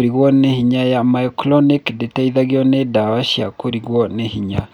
kũringwo nĩ hinya ya myoclonic ndĩteithagĩo ni ndawa cia kũringwo nĩ hinya